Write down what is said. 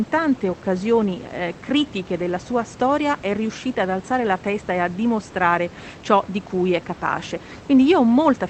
tante occasioni eh, critiche della sua storia è riuscita ad alzare la testa e a dimostrare ciò di cui è capace. Quindi io ho molta